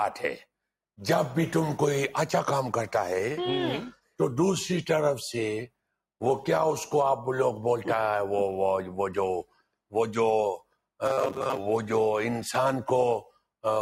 बात है जब भी तुम कोई अच्छा काम करता है हम्म। तो दूसरी तरफ से वो क्या उसको आप लोग बोलता है वो वो वो जो वो जो आ, वो जो इंसान को आ,